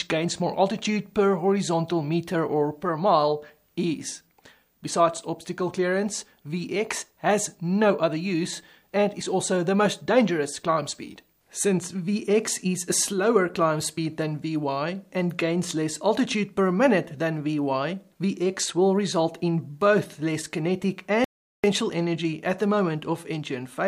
gains more altitude per horizontal meter or per mile, is. Besides obstacle clearance, Vx has no other use and is also the most dangerous climb speed. Since Vx is a slower climb speed than Vy and gains less altitude per minute than Vy, Vx will result in both less kinetic and potential energy at the moment of engine